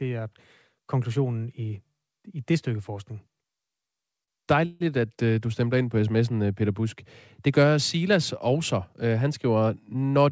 Det er konklusionen i, i det stykke forskning. Dejligt, at øh, du stemte ind på sms'en, øh, Peter Busk. Det gør Silas også. Øh, han skriver, når